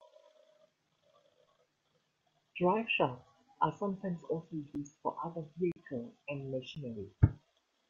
Driveshafts are sometimes also used for other vehicles and machinery.